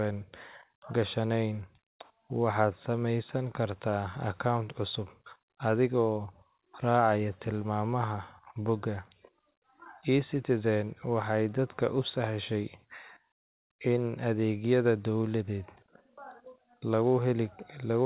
diiwaangashanayn, waxaad sameysan kartaa account cusub adigoo raacaya tilmaamaha bogga. eCitizen waxay dadka u sahashay in adeegyada dowladeed lagu